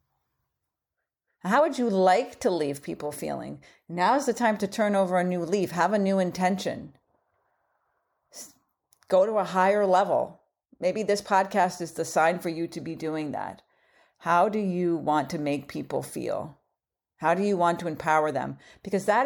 How would you like to leave people feeling? Now's the time to turn over a new leaf, have a new intention, go to a higher level. Maybe this podcast is the sign for you to be doing that. How do you want to make people feel? How do you want to empower them? Because that